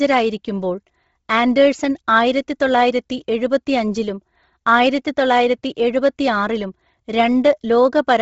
മാനേജരായിരിക്കുമ്പോൾ, Anderson ആയിരത്തിതൊള്ളായിരത്തിഎഴുപത്തിഅഞ്ചിലും ആയിരത്തിതൊള്ളായിരത്തിഎഴുപത്തിആറിലും രണ്ട് ലോക